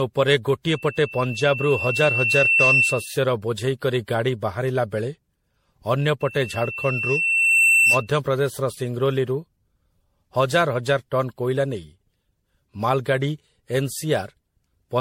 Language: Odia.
ଉପରେ ଗୋଟିଏ ପଟେ ପଞ୍ଜାବରୁ ହଜାର୍‌ ହଜାର୍‌ ଟନ୍ ଶସ୍ୟର ବୋଝେଇ କରି ଗାଡ଼ି ବାହାରିଲା ବେଳେ ଅନ୍ୟପଟେ ଝାଡଖଣ୍ଡରୁ, ମଧ୍ୟପ୍ରଦେଶର ସିଙ୍ଗରୋଲିରୁ ହଜାର୍‌ ହଜାର୍‌ ଟନ୍ କୋଇଲା ନେଇ ମାଲଗାଡ଼ି ଏନ୍‌.ସି.ଆର୍‌.,